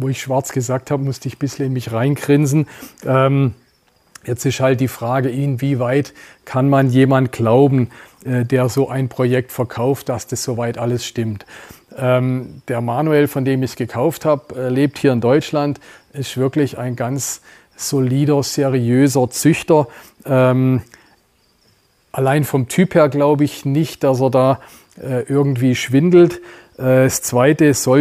wo ich schwarz gesagt habe, musste ich ein bisschen in mich reingrinsen. Ähm, jetzt ist halt die Frage, inwieweit kann man jemand glauben, äh, der so ein Projekt verkauft, dass das soweit alles stimmt. Ähm, der Manuel, von dem ich es gekauft habe, äh, lebt hier in Deutschland, ist wirklich ein ganz solider, seriöser Züchter. Ähm, allein vom Typ her glaube ich nicht, dass er da äh, irgendwie schwindelt. Äh, das Zweite,